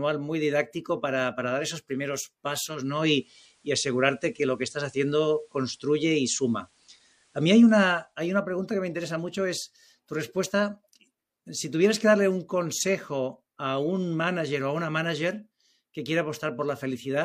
manual muy didáctico para, dar esos primeros pasos, ¿no? Y, y, asegurarte que lo que estás haciendo construye y suma. A mí hay una, hay una pregunta que me interesa mucho, es tu respuesta. Si tuvieras que darle un consejo a un manager o a una manager que quiera apostar por la felicidad,